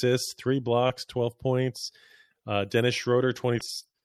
assists, three blocks, 12 points. Uh, Dennis Schroeder, 23 points,